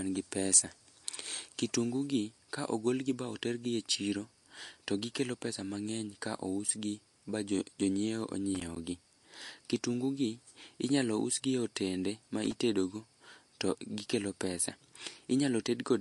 manigi pesa. Kitungu gi ka ogolgi ba otergi e chiro, to gikelo pesa mang'eny ka ousgi ba jonyiewo onyiewogi. Kitungu gi inyalo usgi e otende ma itedogo, to gikelo pesa. Inyalo ted